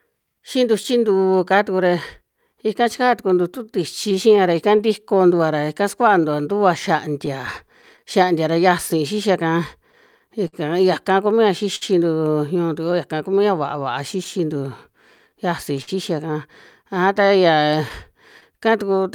xii ntuchi ntúu'ka tuku ra ika chika tukuntu tu tichi xiia ra ika ntikontua ra ika sukuantua ntua xiantia, xiantia ra yiasi xixia'ka, yika yaka ku mia xixintuu ñu'untu yoo, yaka ku mia vaa xixintu yiasi xixia'ka, aja ta ya kaan